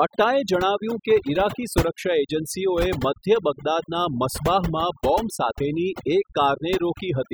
અટ્ટાએ જણાવ્યું કે ઇરાકી સુરક્ષા એજન્સીઓએ મધ્ય બગદાદના મસ્બાહમાં બોમ્બ સાથેની એક કારને રોકી હતી.